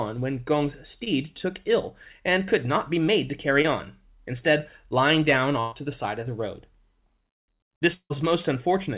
on when Gong's steed took ill and could not be made to carry on, instead, lying down off to the side of the road. This was most unfortunate,